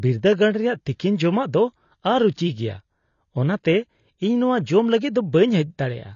ᱵᱤᱨᱫᱟᱹᱜᱟᱲ ᱨᱮᱭᱟᱜ ᱛᱤᱠᱤᱱ ᱡᱚᱢᱟᱜ ᱫᱚ ᱚᱼᱨᱩᱪᱤᱜᱮᱭᱟ; ᱚᱱᱟᱛᱮ ᱤᱧ ᱱᱚᱶᱟ ᱡᱚᱢ ᱞᱟᱹᱜᱤᱫ ᱫᱚ ᱵᱟᱹᱧ ᱦᱮᱡ ᱫᱟᱲᱮᱭᱟᱜᱼᱟ ᱾